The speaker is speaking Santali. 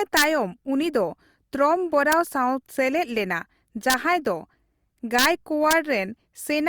ᱛᱟᱭᱚᱢ ᱩᱱᱤᱫᱚ ᱛᱨᱚᱢᱵᱚᱨᱟᱣ ᱥᱟᱶᱮ ᱥᱮᱞᱮᱫ ᱞᱮᱱᱟ ᱡᱟᱸᱦᱟᱭ ᱫᱚ ᱜᱟᱭᱠᱳᱣᱟᱲ ᱨᱮᱱ